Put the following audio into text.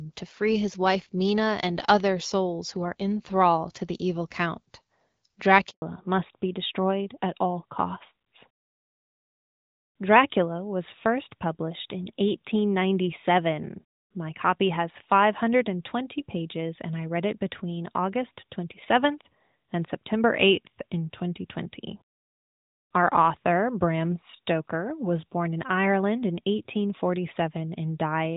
to free his wife Mina and other souls who are in thrall to the evil count. Dracula must be destroyed at all costs. Dracula was first published in 1897. My copy has 520 pages and I read it between August 27th and September 8th in 2020. Our author, Bram Stoker, was born in Ireland in 1847 and died